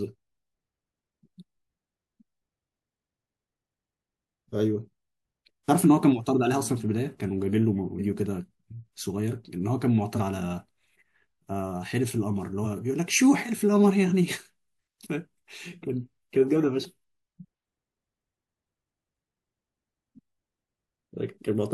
ايوه تعرف ان هو كان معترض عليها اصلا في البدايه كانوا جايبين له م- فيديو كده صغير ان هو كان معترض على آه، حلف القمر اللي هو بيقول لك شو حلف القمر يعني كان- كانت جامده فشخ كان معترض